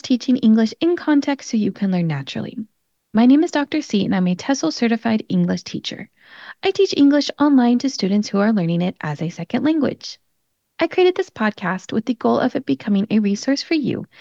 teaching English in context so you can learn naturally. My name is Dr. C, and I'm a TESOL certified English teacher. I teach English online to students who are learning it as a second language. I created this podcast with the goal of it becoming a resource for you